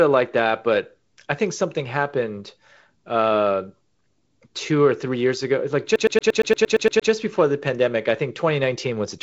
like that but i think something happened uh, two or three years ago like just before the pandemic i think 2019 was a